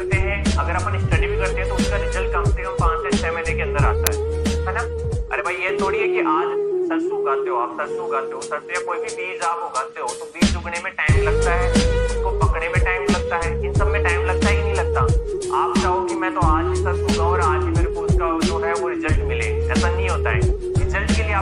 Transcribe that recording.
करते हैं अगर अपन स्टडी भी करते हैं तो उसका रिजल्ट कम से कम पाँच से छह महीने के अंदर आता है है ना अरे भाई ये थोड़ी है कि आज सरसों उगाते हो आप सरसों उगाते हो सरसों या कोई भी बीज आप उगाते हो तो बीज उगने में टाइम लगता है तो आज ही सर होगा और आज ही मेरे को उसका जो है वो रिजल्ट मिले ऐसा नहीं होता है रिजल्ट के लिए